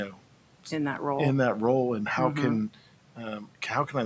know, in that role, in that role, and how mm-hmm. can um, how can I